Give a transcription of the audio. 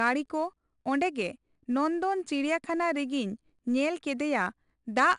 ᱜᱟᱹᱬᱤ ᱠᱚ ᱚᱸᱰᱮ ᱜᱮ ᱱᱚᱱᱫᱚᱱ ᱪᱤᱲᱤᱭᱟᱹ ᱠᱷᱟᱱᱟ ᱨᱮᱜᱤᱧ ᱧᱮᱞ ᱠᱮᱫᱮᱭᱟ ᱫᱟᱜ